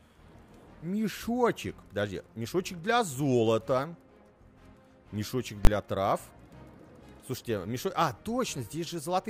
Мешочек. Подожди. Мешочек для золота. Мешочек для трав. Слушайте, мешок... А, точно, здесь же золотые